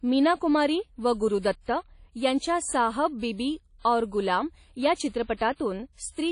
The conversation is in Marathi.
मीनाकुमारी व गुरुदत्त यांच्या साहब, बीबी और गुलाम या चित्रपटातून स्त्रीच्या